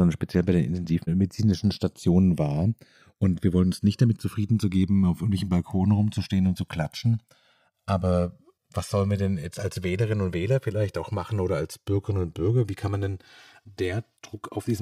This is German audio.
speziell bei den intensiven medizinischen Stationen war. Und wir wollen uns nicht damit zufrieden zu geben, auf irgendwelchen Balkonen rumzustehen und zu klatschen. Aber was sollen wir denn jetzt als Wählerinnen und Wähler vielleicht auch machen oder als Bürgerinnen und Bürger? Wie kann man denn der Druck auf diesen